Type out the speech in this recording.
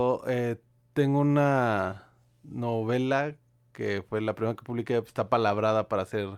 eh, tengo una novela que fue la primera que publiqué, pues, está palabrada para hacer